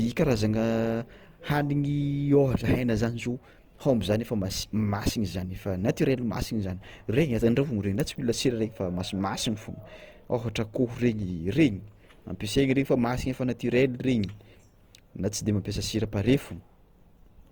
karazagna hanigny ôhatra hena zany zao hômby zany efa masi- masigny zany efa naturel masigny zany, regny azo andrahoigna regny na tsy mila sira regny fa masimasigny foagna, ôhatra akoho regny regny ampiasaigny regny fa masigna efa naturel regny na tsy de mampiasa sira pare foagna.